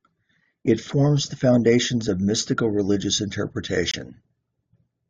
It forms the foundations of mystical religious interpretation.